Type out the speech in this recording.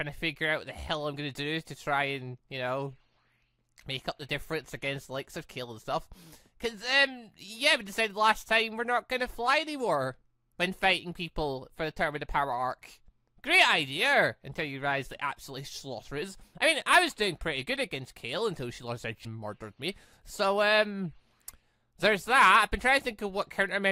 to figure out what the hell I'm going to do to try and, you know, make up the difference against the likes of Kale and stuff. Because, um, yeah, we decided last time we're not going to fly anymore when fighting people for the term of the power arc. Great idea! Until you realize that absolutely slaughterers. I mean, I was doing pretty good against Kale until she launched a and murdered me. So, um, there's that. I've been trying to think of what countermeasures